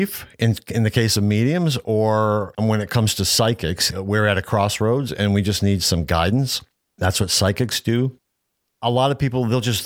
in, in the case of mediums or when it comes to psychics we're at a crossroads and we just need some guidance that's what psychics do. A lot of people they'll